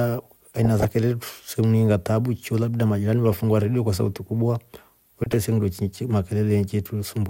aina sa kelele sekuniinga tabu ye chio labda majirani vafungua rediyo kwa sauti kubwa, kwetre makelele engi yetusumbua